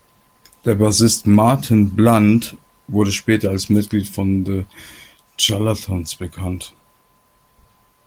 Der Bassist "Martin Blunt" wurde später als Mitglied von The Charlatans bekannt.